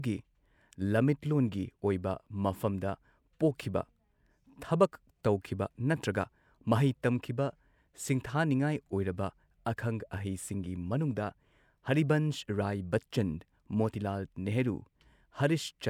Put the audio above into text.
ꯑꯗꯨꯒꯤ ꯂꯝꯃꯤꯠꯂꯣꯟꯒꯤ ꯑꯣꯏꯕ ꯃꯐꯝꯗ ꯄꯣꯛꯈꯤꯕ, ꯊꯕꯛ ꯇꯧꯈꯤꯕ ꯅꯠꯇ꯭ꯔꯒ ꯃꯍꯩ ꯇꯝꯈꯤꯕ ꯁꯤꯡꯊꯥꯅꯤꯡꯉꯥꯏ ꯑꯣꯏꯔꯕ ꯑꯈꯪ ꯑꯍꯩꯁꯤꯡꯒꯤ ꯃꯅꯨꯡꯗ ꯍꯔꯤꯕꯟꯁ ꯔꯥꯏ ꯕꯆ꯭ꯆꯟ, ꯃꯣꯇꯤꯂꯥꯜ ꯅꯦꯍꯔꯨ, ꯍꯔꯤꯁ